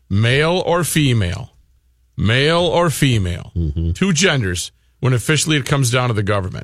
male or female, male or female, mm-hmm. two genders. When officially it comes down to the government,